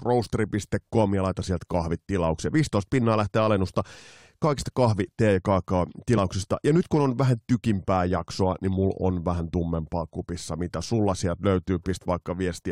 ja laita sieltä kahvit tilaukseen. 15 pinnaa lähtee alennusta kaikista kahvi, tee ja kaakao tilauksista. Ja nyt kun on vähän tykimpää jaksoa, niin mulla on vähän tummempaa kupissa, mitä sulla sieltä löytyy, pistä vaikka viestiä